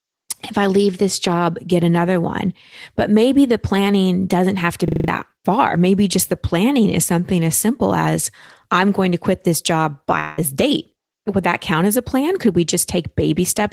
if I leave this job, get another one. But maybe the planning doesn't have to that far. Maybe just the planning is something as simple as I'm going to quit this job by this date. Would that count as a plan? Could we just take baby steps